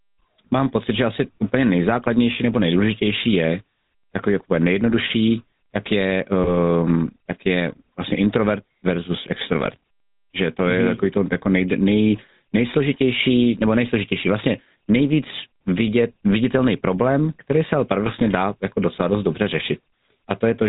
mám pocit, že asi úplně nejzákladnější nebo nejdůležitější je, takový jako nejjednodušší, tak je, um, tak je vlastně introvert versus extrovert. Že to je mm. takový to jako nej, nej, nejsložitější, nebo nejsložitější, vlastně nejvíc vidět, viditelný problém, který se ale paradoxně dá jako docela dost dobře řešit. A to je to,